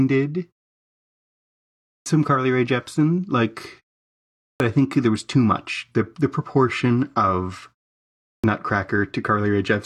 minded some Carly Rae Jepsen, like, but I think there was too much. The the proportion of Nutcracker to Carly Rae